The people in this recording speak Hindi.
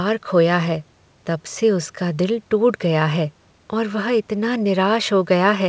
खोया है तब से उसका दिल टूट गया है और वह इतना निराश हो गया है